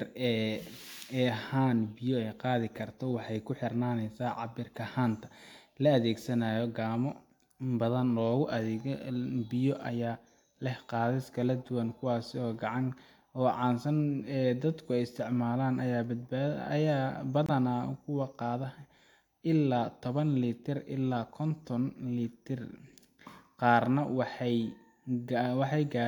ee haan biyo ah ay qaadi karto waxay ku xirnaanaysaa cabbirka haanta la adeegsanayo haamo badan oo lagu qaado biyo ayaa leh qaadis kala duwan kuwa ugu caansan ee dadku isticmaalaan ayaa badanaa ah kuwa qaada ilaa toban litir ilaa konton litir qaarna waxay